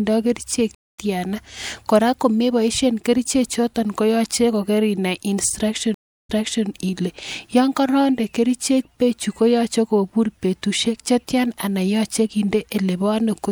Kora ako magat inai Ile kericheek aichon cheimeche indeed kericheeek akoyache inai(instructions)